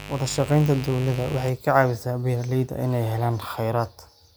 Wadashaqeynta dowladda waxay ka caawisaa beeralayda inay helaan kheyraad.